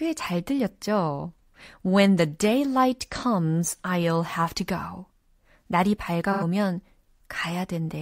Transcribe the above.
꽤 잘 들렸죠? When the daylight comes, I'll have to go. 날이 밝아오면 가야 된대요.